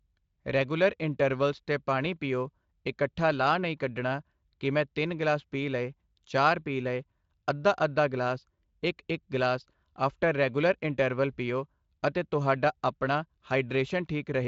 regular intervals 'ਤੇ ਪਾਣੀ ਪੀਓ ਇਕੱਠਾ ਲਾਹ ਨਹੀਂ ਕੱਢਣਾ ਕਿ ਮੈਂ ਤਿੰਨ ਗਲਾਸ ਪੀ ਲਏ ਚਾਰ ਪੀ ਲਏ ਅੱਧਾ ਅੱਧਾ ਗਲਾਸ ਇੱਕ ਇੱਕ ਗਲਾਸ ਆਫਟਰ ਰੈਂਗੂਲਰ ਇੰਟਰਵੈਲ ਪੀਓ ਅਤੇ ਤੁਹਾਡਾ ਆਪਣਾ ਹਾਈਡ੍ਰੇਸ਼ਨ ਠੀਕ